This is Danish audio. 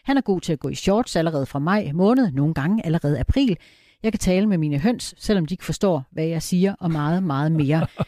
Han er god til at gå i shorts allerede fra maj måned, nogle gange allerede april. Jeg kan tale med mine høns, selvom de ikke forstår, hvad jeg siger, og meget, meget mere.